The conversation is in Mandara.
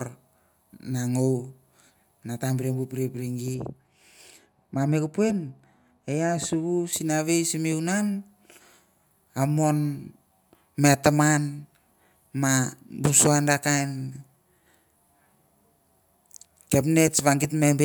na ngou na natampirpir ngi wah me kupen aia suwa sinawai simi sumunan ah mon me taman ma goso under kino kephits wah git me